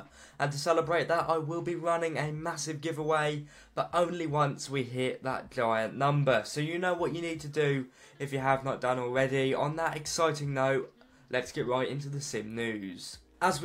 And to celebrate that, I will be running a massive giveaway, but only once we hit that giant number. So you know what you need to do if you have not done already. On that exciting note, let's get right into the sim news. As